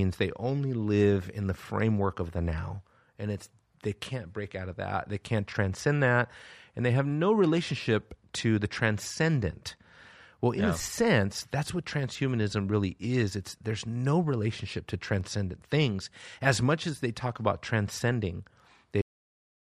they only live in the framework of the now. And it's they can't break out of that. They can't transcend that. And they have no relationship to the transcendent. Well, in yeah. a sense, that's what transhumanism really is. It's there's no relationship to transcendent things. As much as they talk about transcending they that